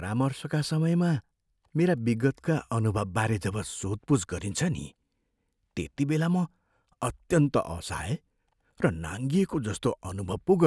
परामर्शका समयमा मेरा विगतका अनुभवबारे जब सोधपुछ गरिन्छ नि, त्यतिबेला म अत्यन्त असहाय र नाङ्गिएको जस्तो अनुभव पो